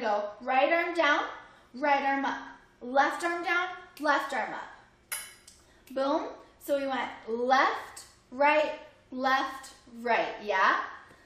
to go right arm down, right arm up. Left arm down, left arm up boom. So we went left, right, left, right, yeah?